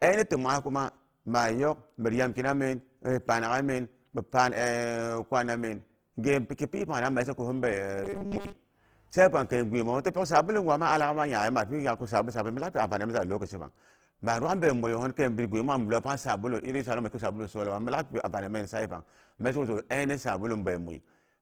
Ainihi təmongha kuma. Ma yok mi ryamki na min, mipi panaghamin, mi paan kwano namin. Gyekiphi pangna maa yisa ko, hin bei e mui, hin bei e mui, sa'i pang yisa ko, hin bei e mui, sa'i pang kai gwimewu, tatok, toh pyok sabulu gwama alak, pangha, mapi ni gyak shape shape, alaak pang nya milak pi ampani miza a lokashi pang, ma rwak nbei muiyohin kei divimungha, mi lwap hana pay sabulu, iri sabulu solo, milak pi ampani min sa'i pang. Ma sheko toh, ainihi sabulu nbei mui.